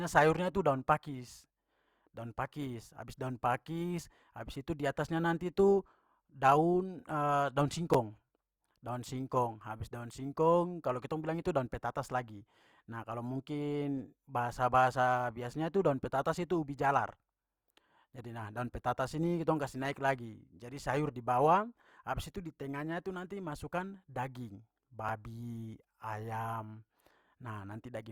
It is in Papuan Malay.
sayurnya itu daun pakis- daun pakis. Abis daun pakis abis itu di atasnya nanti tu daun singkong- daun singkong. Habis daun singkong kalau kitong bilang itu daun petatas lagi. Nah, kalau mungkin bahasa-bahasa biasanya itu daun petatas itu ubi jalar. Jadi, nah, daun petatas ini kitong kasi naik lagi, jadi sayur di bawah. Abis itu di tengahnya tu nanti masukkan daging, babi, ayam. Nah, nanti daging